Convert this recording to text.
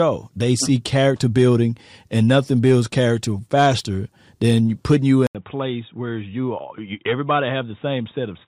show. They hmm. see character building, and nothing builds character faster than putting you in a place where you, you everybody have the same set of